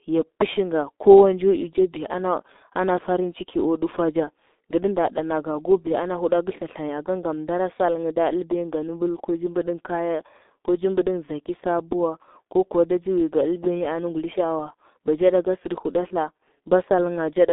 ya pishinga kowa njo i jo biya ana farinciki o ɗufuaja ngɚ ɗɚ nda ɗa naga go huɗagɚ tlatlanyi aka ngam ndara salngh da ɗɚlɚbiyanghɚ gadɚmbulu ko ji mbɚɗɚngh kaya ka ja bɚɗɚngh dzaki sabu wa, ko kuwa da ji uya ga mbɚdɚnyi nɚ ngulisaa wa ba ja ɗaga sɚr huɗatla ba salngha ja ɗa